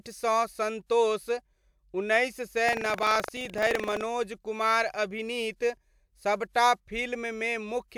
सन्तोष, उन्नैस सय नबासी धरि मनोज कुमार अभिनीत सबटा फिल्ममे मुख्य